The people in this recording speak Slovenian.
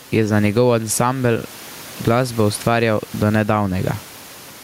je za njegov ansambel glasbo ustvarjal do nedavnega.